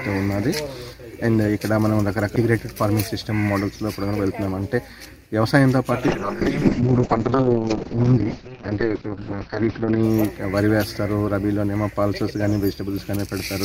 ఉన్నది అండ్ ఇక్కడ మనం రకరకాల ఇంటిగ్రేటెడ్ ఫార్మింగ్ సిస్టమ్ మోడల్స్లో ఇప్పుడు మనం వెళ్తున్నాం అంటే వ్యవసాయంతో పాటు ఇక్కడ ఆల్రెడీ మూడు పంటలు ఉంది అంటే ఖరీఫ్లోని వరి వేస్తారు రబీలోనేమో పల్సెస్ కానీ వెజిటబుల్స్ కానీ పెడతారు